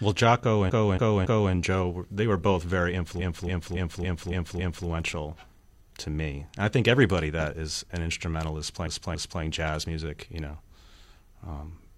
well, Jaco and Joe, they were both very influential to me. And I think everybody that is an instrumentalist playing jazz music, you know, um,